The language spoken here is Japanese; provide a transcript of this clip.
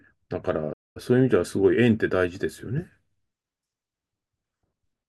だから、そういう意味ではすごい縁って大事ですよね。